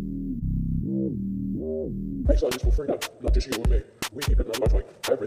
Bassline is for freedom, not just you and me. We keep living our life like everything